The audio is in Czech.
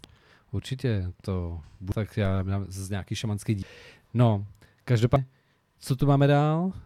Určitě, to budu tak já mám z nějaký šamanský díl No, Každopádně, co tu máme dál? Uh,